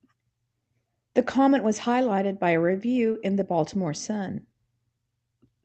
The comment was highlighted by a review in the "Baltimore Sun".